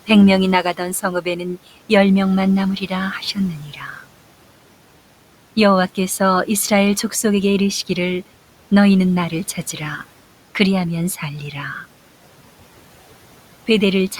백명이 나가던 성읍에는 열명만 남으리라 하셨느니라. 여호와께서 이스라엘 족속에게 이르시기를 너희는 나를 찾으라 그리하면 살리라 베델를